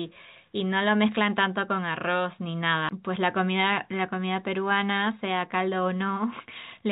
y no lo mezclan tanto con arroz ni nada. Pues la comida, la comida peruana, sea caldo o no, le